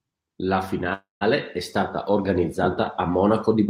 La finale è stata organizzata a Monaco di